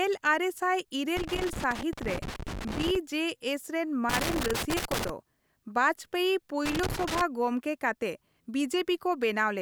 ᱜᱮᱞ ᱟᱨᱮ ᱥᱟᱭ ᱤᱨᱟᱹᱞ ᱜᱮᱞ ᱥᱟᱦᱤᱛ ᱨᱮ ᱵᱤᱹ ᱡᱮᱹ ᱮᱥ ᱨᱮᱱ ᱢᱟᱨᱮᱱ ᱨᱟᱹᱥᱤᱭᱟᱹ ᱠᱚᱫᱚ ᱵᱟᱡᱯᱮᱭᱤ ᱯᱩᱭᱞᱟᱹ ᱥᱚᱵᱷᱟ ᱜᱚᱢᱠᱮ ᱠᱟᱛᱮ ᱵᱤᱡᱮᱯᱤ ᱠᱚ ᱵᱮᱱᱟᱣ